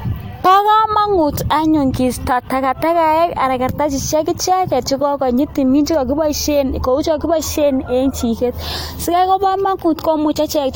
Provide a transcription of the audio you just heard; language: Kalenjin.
Bo kamanut anyun kiisto takatakek ana kartasishek ichekek che kokonyi tumin cho kiboishe cheu chekiboishe eng chiket. Si kobo kamanut ko muchei ichek